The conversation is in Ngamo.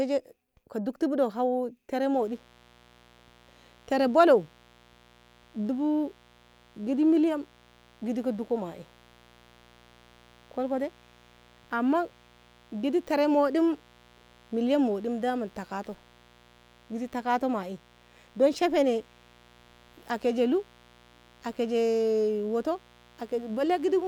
ka dukti oh eh tare muɗi tare ballau dubu gidi miliyan gidi ki dukku ma'i kulko de amman gidi tare moɗi miliyan moɗi daman takato muzi takato dan shafene ajelu akeje wato balle gidi